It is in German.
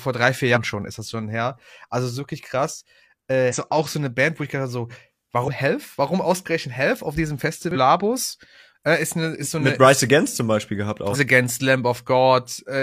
vor drei, vier Jahren schon, ist das schon her. Also ist wirklich krass. Äh, so, auch so eine Band, wo ich gerade so, warum Health? Warum ausgerechnet Health auf diesem Festival? Kollabos. Äh, ist, eine, ist so eine, Mit Rise Against zum Beispiel gehabt auch. Against, Lamb of God, äh,